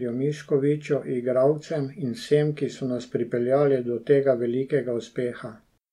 Miškoviću, igralcem in vsem, ki so nas pripeljali do tega velikega uspeha.